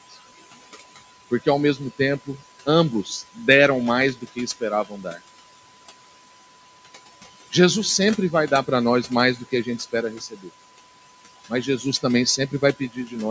porque ao mesmo tempo ambos deram mais do que esperavam dar. Jesus sempre vai dar para nós mais do que a gente espera receber, mas Jesus também sempre vai pedir de